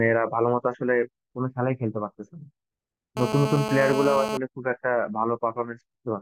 এরা ভালো মতো আসলে কোনো খেলাই খেলতে পারতেছে না নতুন নতুন প্লেয়ার গুলো আসলে খুব একটা ভালো পারফরমেন্স করতে